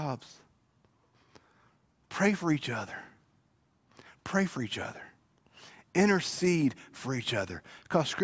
jobs. Pray for each other. Pray for each other. Intercede for each other. Because